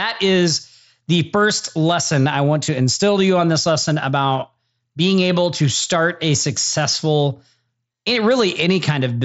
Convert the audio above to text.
that is the first lesson I want to instill to you on this lesson about being able to start a successful, eh, really any kind of